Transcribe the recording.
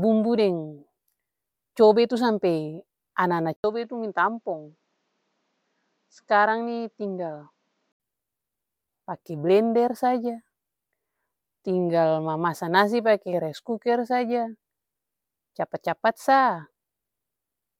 bumbu deng cobe tuh sampe ana-ana cobe tuh minta ampong. Skarang nih tinggal pake blender saja, tinggal mamasa nasi pake reskuker saja, capat-capat sa